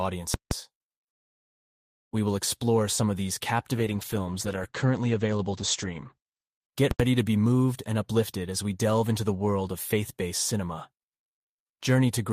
audiences. We will explore some of these captivating films that are currently available to stream. Get ready to be moved and uplifted as we delve into the world of faith based cinema. Journey to